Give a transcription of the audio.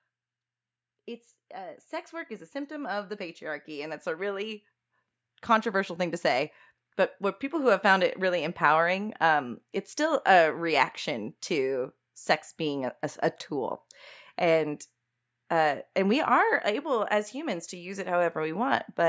it's uh, sex work is a symptom of the patriarchy, and that's a really controversial thing to say. But what people who have found it really empowering, um, it's still a reaction to sex being a, a, a tool, and uh, and we are able as humans to use it however we want,